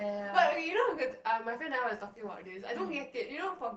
but you know okay ah my friend and I were talking about this I don't get it you know for